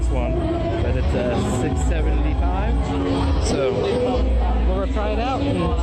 one, but it's uh, 675. So try it out and